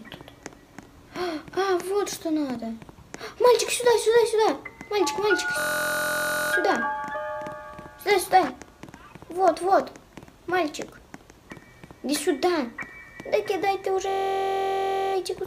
А, вот что надо. Мальчик, сюда, сюда, сюда. Мальчик, мальчик, сюда. Сюда, сюда. Вот, вот. Мальчик. Иди сюда. Да кидай ты уже эти